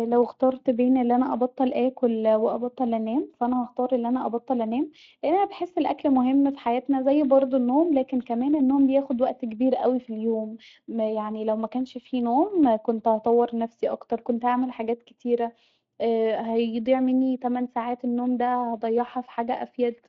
لو اخترت بين أن انا ابطل اكل وأبطل انام ف هختار أن انا ابطل انام لأن انا بحس أن الأكل مهم في حياتنا زي بردو النوم وكمان النوم بياخد وقت كبير اوي في اليوم يعني لو مكنش فيه نوم كنت هطور نفسي اكتر كنت هعمل حاجات كتيره هيضيع مني تمن ساعات النوم دع هضيعها في حاجه أفيد